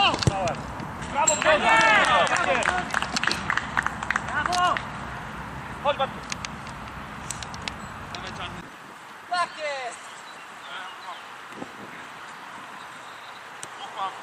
Brawo! Chodź, Bartku. Tak jest!